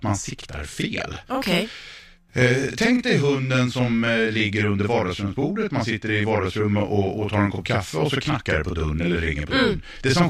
man siktar fel. Okej. Okay. Eh, tänk dig hunden som eh, ligger under vardagsrumsbordet, man sitter i vardagsrummet och, och tar en kopp kaffe och så knackar det på dörren eller ringer på mm. dörren. Mm. Det som